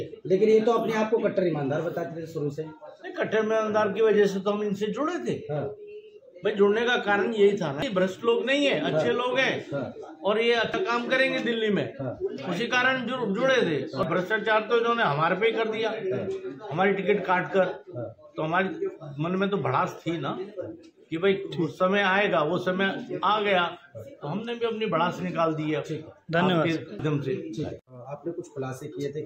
है लेकिन ये तो अपने आप को कट्टर ईमानदार बताते थे शुरू से कट्टर ईमानदार की वजह से तो हम इनसे जुड़े थे हाँ। भाई जुड़ने का कारण यही था ना भ्रष्ट लोग नहीं है अच्छे हाँ। लोग हैं हाँ। और ये अच्छा काम करेंगे दिल्ली में हाँ। उसी कारण जुड़े थे और भ्रष्टाचार तो इन्होंने हमारे पे ही कर दिया हमारी टिकट काट कर तो हमारे मन में तो भड़ास थी ना कि भाई उस समय आएगा वो समय आ गया तो हमने भी अपनी भड़ास निकाल दी है धन्यवाद माध्यम से आपने कुछ खुलासे किए थे